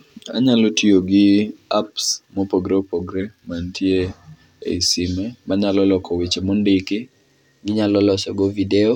anyalo tiyo gi apps mopogore opogore mantie e sime manyalo loko weche mondiki ,ginyalo loso go video